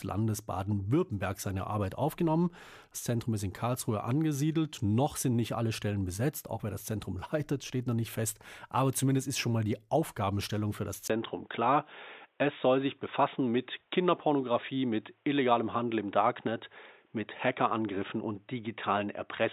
Landes Baden-Württemberg seine Arbeit aufgenommen. Das Zentrum ist in Karlsruhe angesiedelt. Noch sind nicht alle Stellen besetzt. Auch wer das Zentrum leitet, steht noch nicht fest. Aber zumindest ist schon mal die Aufgabenstellung für das Zentrum klar. Es soll sich befassen mit Kinderpornografie, mit illegalem Handel im Darknet, mit Hackerangriffen und digitalen